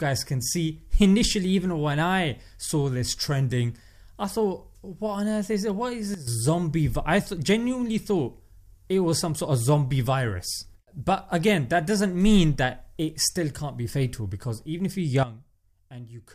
guys can see, initially, even when I saw this trending, I thought, what on earth is it? What is this zombie? I th genuinely thought it was some sort of zombie virus. But again, that doesn't mean that it still can't be fatal because even if you're young and you